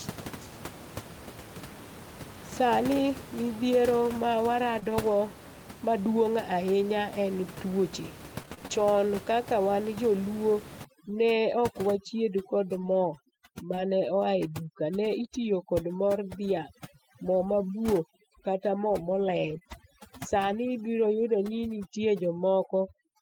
Sani midhiero ma waradogo maduong' ahinya en tuoche. Chon kaka wan joluo ne ok wachied kod mo mane oa e duka ne itiyo kod mor dhiang' mo mabuo kata mo moleny, sani ibiro yudo ni nitie jomoko ma